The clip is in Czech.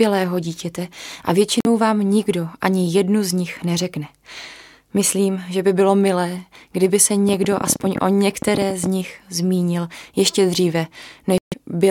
dospělého dítěte a většinou vám nikdo ani jednu z nich neřekne. Myslím, že by bylo milé, kdyby se někdo aspoň o některé z nich zmínil ještě dříve, než byly